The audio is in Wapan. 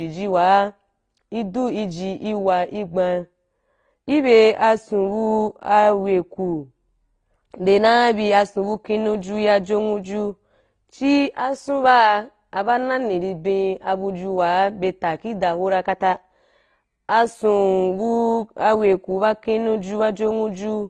ji ji wa i du, i ji, i wa i gban i be ason bu a weku nde na bi ason bu kenuju ya jonwoju chi ason ba a ba nani wa ba nani ki ben abuju wa be ta ki da hora kata ason bu aweku ba kenuju ba jonwuju